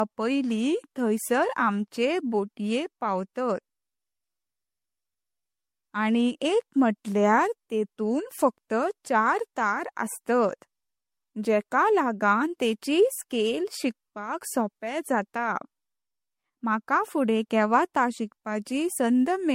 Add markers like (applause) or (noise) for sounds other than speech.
पईलि थांइसर आमचे बोटे पांवतात, (hesitation) आनीक एक मुळ्यार तेंतून फकत चार तार असतात, जेका लागत तेंची स्केल शिकपाक सोप्या जाता। मकां पुढे केव्हा तां शिकपाची सांड